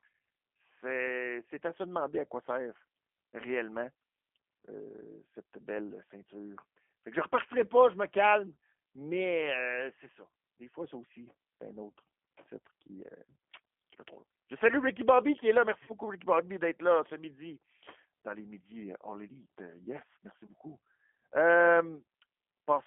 c'est à se demander à quoi sert réellement cette belle ceinture. Fait que je ne repartirai pas, je me calme, mais c'est ça. Des fois, ça aussi, c'est un autre titre qui, pas trop loin. Je salue Ricky Bobby qui est là. Merci beaucoup, Ricky Bobby, d'être là ce midi. Dans les midis euh, All Elite. Euh, yes, merci beaucoup. Euh,